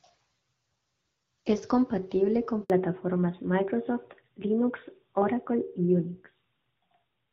Es compatible con plataformas Microsoft, Linux, Oracle y Unix.